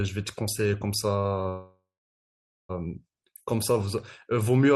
je vais te conseiller comme ça, euh, comme ça, vous, euh, vaut mieux